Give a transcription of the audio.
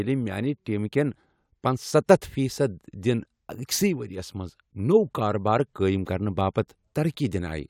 میٛانہِ ٹیٖمہٕ كین پنٔژسَتتھ فیصَد دِن أکِسٕے ؤرۍیَس منز نوٚو کاربار قٲیم کرنہٕ باپتھ ترقی دِنہٕ آیہِ۔